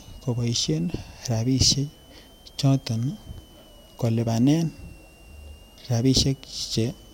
koboisien rabisiechoto kolipanen rabisiek chebo